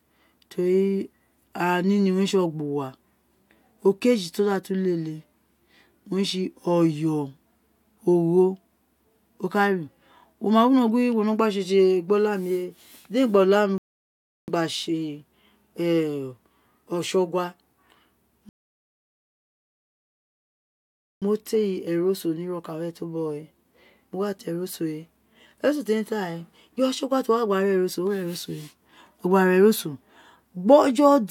tori ara nini owun re tsi ogbuwa okeji ti oda tu wino lele ouun re tsi oyo ogho wo kari mo ma wino gin wono tse tsi okmi gna tsi otsogus moti eroso ni ha ta eroso we eroso teni ta we ireye tsogus ti o wa gba ri eroso we ogba ra eroso gbe ojo